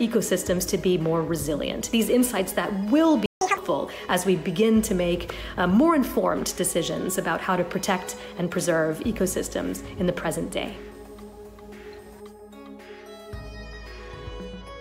ecosystems to be more resilient. These insights that will be helpful as we begin to make uh, more informed decisions about how to protect and preserve ecosystems in the present day.